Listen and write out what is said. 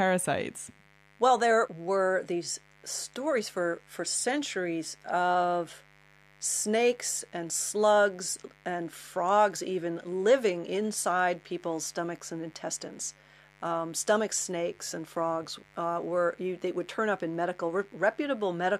parasites? Well, there were these stories for, for centuries of snakes and slugs and frogs, even living inside people's stomachs and intestines. Um, stomach snakes and frogs uh, were you, they would turn up in medical re- reputable medical